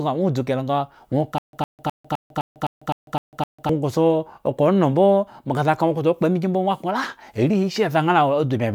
duka ŋwo dzu kahe nga ŋwo ka ŋwo ka sa onombo mo aka sa ka ŋwo ka kpo-emakyin mbo mo akpo lu ah areh ishi ekpo aŋha la dzu pyapyan